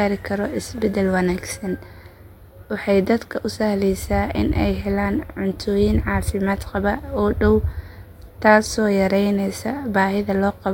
gaari karo isbadal wanaagsan. Waxay dadka u sahlaysaa in ay helaan cuntooyin caafimaad qaba oo dhow, taasoo yareynaysa baahida loo qabo